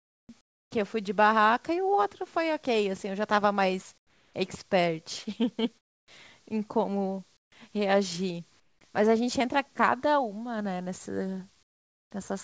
que eu fui de barraca e o outro foi ok, assim, eu já tava mais expert em como reagir. Mas a gente entra cada uma, né, nessa, nessas